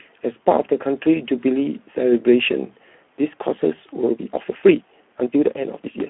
as part of the country's Jubilee celebrations these courses will be offered free until the end of this year